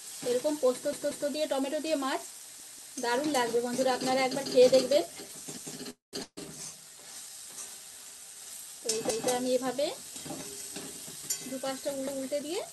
এরকম পোস্ত দিয়ে টমেটো দিয়ে মাছ দারুণ লাগবে বন্ধুরা আপনারা একবার খেয়ে দেখবেন তো এটা আমি এভাবে দু পাঁচটা উল্টে দিয়ে